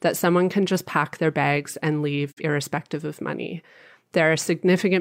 that someone can just pack their bags and leave irrespective of money. There are significant